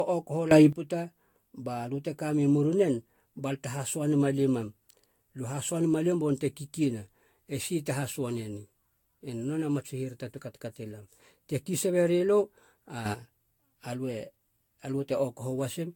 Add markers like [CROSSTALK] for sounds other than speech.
okoho lai puta balö te kami murunen balö te hasua nem a limam lö hasua nem a limam bon nonei te kikiena esi te hasua neni, ena nonei a mats hirata tu katkati lam te ki sabe rilö, [HESITATION] alö te okoho uasem